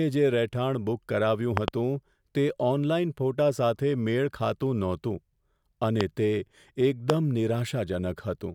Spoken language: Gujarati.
જે રહેઠાણ બુક કરાવ્યું હતું, તે ઓનલાઈન ફોટા સાથે મેળ ખાતું ન હતું, અને તે એકદમ નિરાશાજનક હતું.